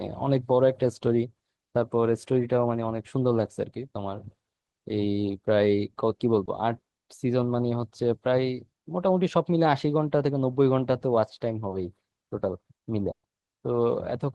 অনেক বড় একটা স্টোরি তারপর স্টোরিটাও মানে অনেক সুন্দর লাগছে আর কি তোমার এই প্রায় ক- কি বলবো আট সিজন মানে হচ্ছে প্রায় মোটামুটি সব মিলে আশি ঘন্টা থেকে নব্বই ঘন্টা তো ওয়াচ টাইম হবেই টোটাল মিলে তো এতক্ষণ